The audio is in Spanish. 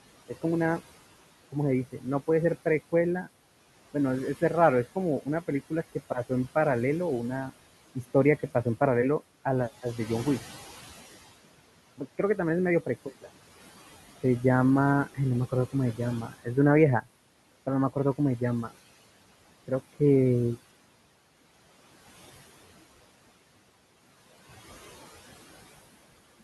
es como una, ¿cómo se dice? No puede ser precuela Bueno, es, es de raro, es como una película que pasó en paralelo, una historia que pasó en paralelo a la- las de John Wick. Bu- Creo que también es medio precuela. Se llama, ay, no me acuerdo cómo se llama, es de una vieja, pero no me acuerdo cómo se llama. Creo que